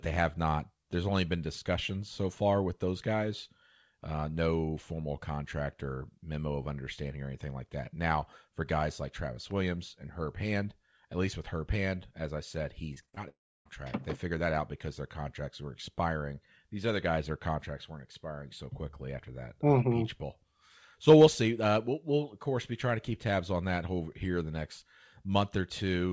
they have not. There's only been discussions so far with those guys. Uh, no formal contract or memo of understanding or anything like that. Now, for guys like Travis Williams and Herb Hand, at least with Herb Hand, as I said, he's got contract. They figured that out because their contracts were expiring. These other guys, their contracts weren't expiring so quickly after that uh, mm-hmm. Bowl. So we'll see. Uh, we'll, we'll, of course be trying to keep tabs on that whole, here the next month or two.